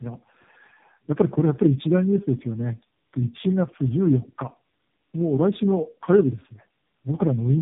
が、やっぱりこれやっぱり一大ニュースですよね。1月14日、もう来週の火曜日ですね。僕らの